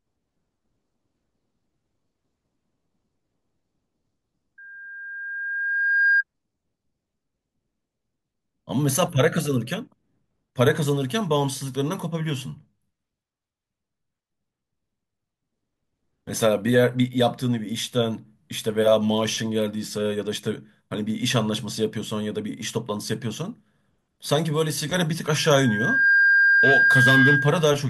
Ama mesela para kazanırken para kazanırken bağımsızlıklarından kopabiliyorsun. Mesela bir yer bir yaptığını bir işten işte veya maaşın geldiyse ya da işte hani bir iş anlaşması yapıyorsan ya da bir iş toplantısı yapıyorsan sanki böyle sigara bir tık aşağı iniyor. O kazandığın para daha çok